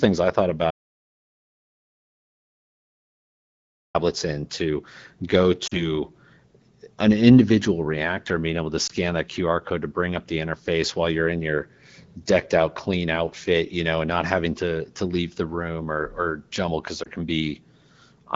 things I thought about tablets in to go to an individual reactor, being able to scan that QR code to bring up the interface while you're in your decked out clean outfit, you know, and not having to to leave the room or or jumble because there can be